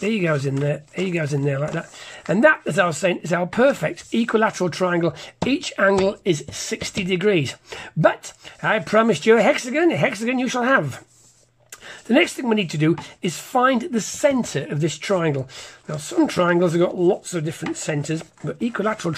There you goes in there. There you goes in there like that. And that, as I was saying, is our perfect equilateral triangle. Each angle is 60 degrees. But I promised you a hexagon. A hexagon you shall have. The next thing we need to do is find the centre of this triangle. Now, some triangles have got lots of different centres, but equilateral